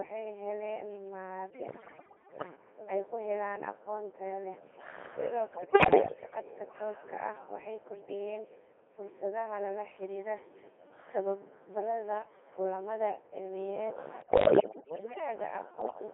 waxay heleen marin ay ku helaan aqoon tayo leh. Sidoo kale, shirarka khadka tooska ah waxay kordhiyeen fursadaha la xiriira tababarada, kulamada cilmiyeed iyo wadaagga aqoonta